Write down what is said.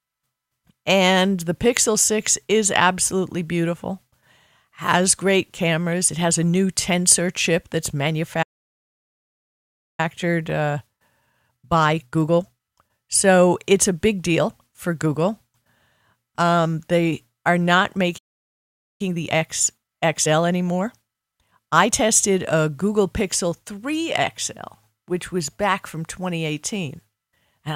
And the Pixel 6 is absolutely beautiful, has great cameras. It has a new Tensor chip that's manufactured uh, by Google. So it's a big deal for Google. Um, they are not making the X XL anymore. I tested a Google Pixel 3 XL, which was back from 2018. And